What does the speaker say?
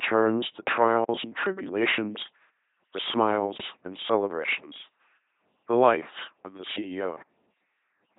turns, the trials and tribulations, the smiles and celebrations, the life of the CEO.